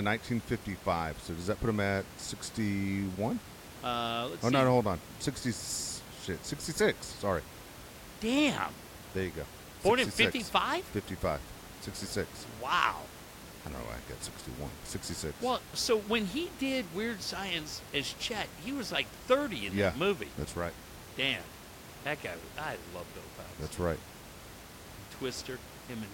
in 1955. So does that put him at 61? Uh, let's oh, see. no, hold on. 60, shit, 66. Sorry. Damn. There you go. Born 66. in 55? 55. 66. Wow. I don't know why I got 61, 66. Well, so when he did Weird Science as Chet, he was like 30 in yeah, that movie. That's right. Damn. That guy, I love Bill Paxton. That's right. And Twister, him and